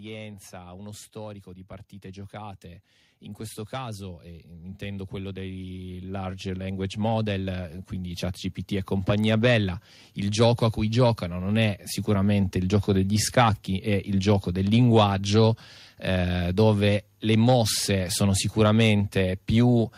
esperienza uno storico di partite giocate, in questo caso eh, intendo quello dei large language model, quindi ChatGPT e compagnia bella, il gioco a cui giocano non è sicuramente il gioco degli scacchi, è il gioco del linguaggio eh, dove le mosse sono sicuramente più